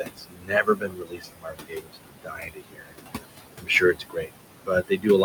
that's never been released from Marvin Gaye, which I'm dying to hear. I'm sure it's great. But they do a